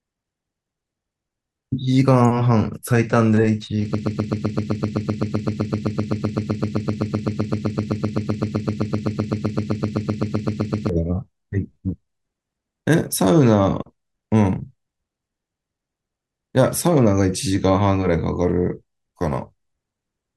1時間半、最短で1時かな。はいえ、サウナ、うん。いや、サウナが1時間半ぐらいかかるかな。